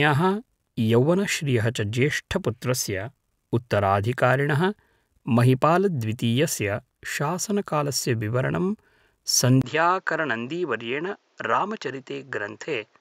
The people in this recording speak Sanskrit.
यौवनश्रियः च ज्येष्ठपुत्रस्य, उत्तराधिकारिणः महिपालद्वितीयस्य शासनकालस्य विवरणं सन्ध्याकरनन्दीवर्येण रामचरिते ग्रन्थे